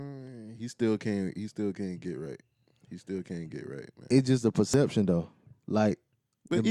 Uh, he still can't. He still can't get right. He still can't get right, man. It's just a perception though. Like but